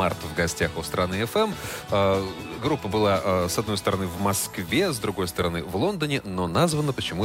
в гостях у страны FM. Э, группа была, с одной стороны, в Москве, с другой стороны, в Лондоне, но названа почему-то